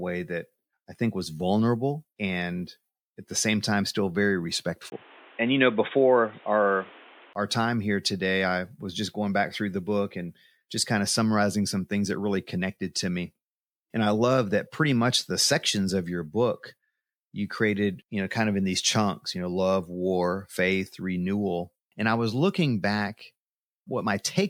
way that I think was vulnerable and at the same time still very respectful. And you know, before our our time here today, I was just going back through the book and just kind of summarizing some things that really connected to me. And I love that pretty much the sections of your book you created, you know, kind of in these chunks, you know, love, war, faith, renewal. And I was looking back what my takeaway